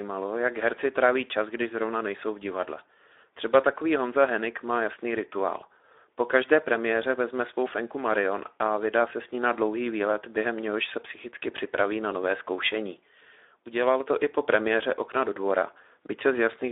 zajímalo, jak herci tráví čas, když zrovna nejsou v divadle. Třeba takový Honza Henik má jasný rituál. Po každé premiéře vezme svou fenku Marion a vydá se s ní na dlouhý výlet, během něhož se psychicky připraví na nové zkoušení. Udělal to i po premiéře Okna do dvora, byť se z jasných